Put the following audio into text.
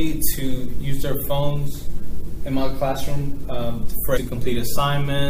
to use their phones in my classroom um, for to complete assignments,